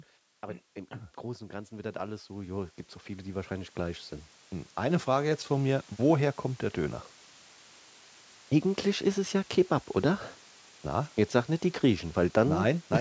Aber im, im Großen und Ganzen wird das alles so, jo, gibt es so viele, die wahrscheinlich gleich sind. Hm. Eine Frage jetzt von mir. Woher kommt der Döner? Eigentlich ist es ja Kebab, oder? Na? Jetzt sag nicht die Griechen, weil dann. Nein, nein.